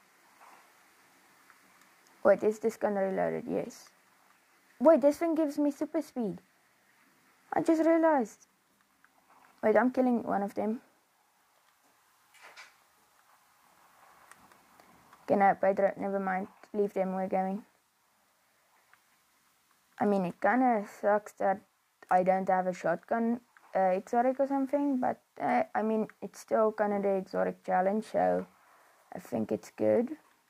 Wait, is this gun reloaded? Yes. Wait, this thing gives me super speed. I just realized. Wait, I'm killing one of them. Okay, no, Pedro, never mind. Leave them, we're going. I mean, it kinda sucks that I don't have a shotgun uh, exotic or something, but uh, I mean, it's still Canada Exotic Challenge, so I think it's good.